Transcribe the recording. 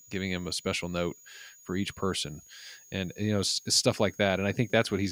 giving him a special note for each person, and you know stuff like that. And I think that's what